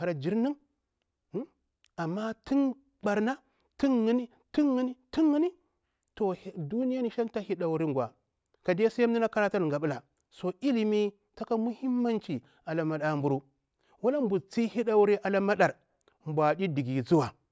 hara jirni, amma tuna yini tuna yini duniya shang ta heɗori gwa, ilimi ka sai mdana karatu anta gabulari ilimi taka muhimmanci ko bur tsi hedori aka maɗabu burɗi dikisuwa